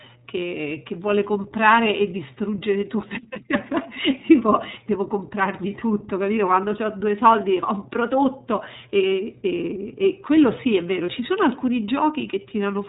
che, che vuole comprare e distruggere tutto. Tipo, devo comprarmi tutto, capito? Quando ho due soldi compro tutto e, e- e quello sì è vero, ci sono alcuni giochi che tirano